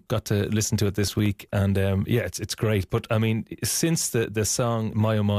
Got to listen to it this week, and um, yeah, it's it's great. But I mean, since the the song My Oh My